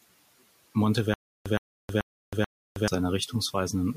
Monteverdi seiner richtungsweisenden